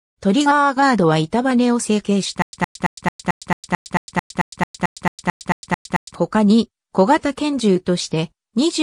トリガーガードは板バネを成形した他に小型拳銃として